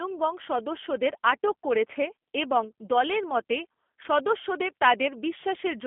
গং সদস্যদের আটক করেছে এবং দলের মতে, সদস্যদের তাদের বিশ্বাসের